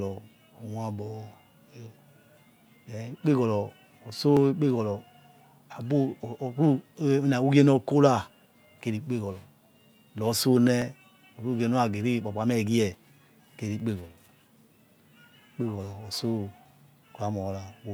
omoi aboyor them ikpegoro otso enikpegoro abu ebure emina nghe nor khora kheri kpegoro rotsone urughie nor nage rikpa kpa meh gie ken kpeghoro ikpeghoro otso ukharuora but